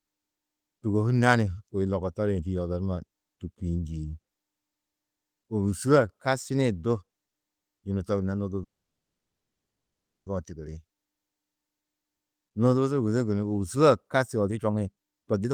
tûguho nani kôi logotori-ĩ čîĩ odo numa tûkiĩ njîi. Ôwusu ai kasčinĩ du yunu to gunna nuduudu-ã tigiri. Nuduudu gudi gunú ôwusu ai kasči odi-ĩ čoŋĩ to di du